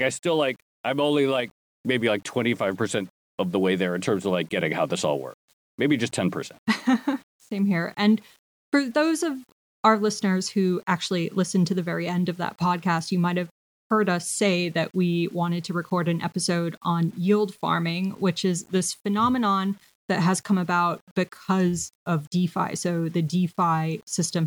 I still like I'm only like maybe like 25% of the way there in terms of like getting how this all works. Maybe just 10%. Same here. And for those of our listeners who actually listened to the very end of that podcast, you might have heard us say that we wanted to record an episode on yield farming, which is this phenomenon that has come about because of DeFi. So the DeFi system